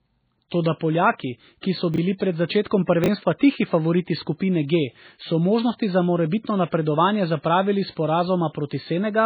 Toda Poljaki, ki so bili pred začetkom prvenstva tihi favoriti skupine G, so možnosti za morebitno napredovanje zapravili s porazoma proti Senegalu